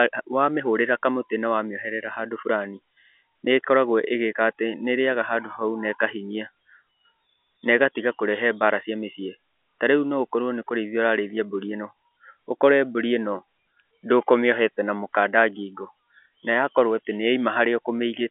Wamĩhũrĩrĩra kamũtĩ na wamĩoherera handũ burani, nĩ ĩrĩaga handũ hau na ĩkahinyia na ĩgatiga kũrehe mbara cia mũciĩ. Ta rĩu no ũkorũo nĩ kũrĩithia ũrarĩithia mbũrĩ ĩno, ũkore mbũri ĩno ndũkũmiohete ma mũkanda ngingo na yakorũo atĩ nĩ yoima harĩa ũkũmĩigĩte